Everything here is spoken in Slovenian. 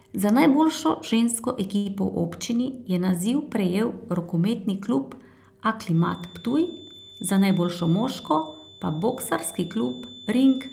Za najboljšo žensko ekipo v občini je naziv prejel rokometni klub Aklimat Ptuj, za najboljšo moško pa boksarski klub Ring Ptuj.